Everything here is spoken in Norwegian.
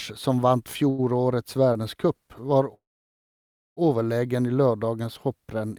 som vant fjorårets verdenscup, var overlegen i lørdagens hopprenn